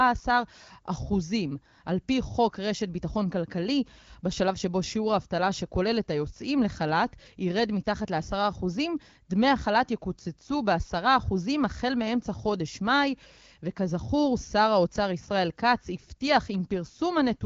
14 אחוזים. על פי חוק רשת ביטחון כלכלי, בשלב שבו שיעור האבטלה שכולל את היוצאים לחל"ת ירד מתחת ל-10 אחוזים, דמי החל"ת יקוצצו ב-10% החל מאמצע חודש מאי, וכזכור, שר האוצר ישראל כץ הבטיח עם פרסום הנתונים